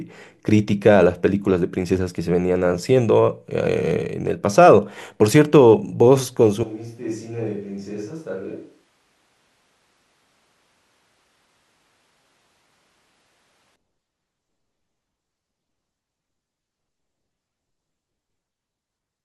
crítica a las películas de princesas que se venían haciendo eh, en el pasado. Por cierto, ¿vos consumiste cine de princesas, tal vez?